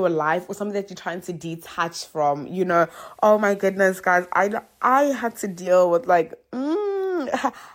your life or something that you're trying to detach from you know oh my goodness guys i i had to deal with like mm,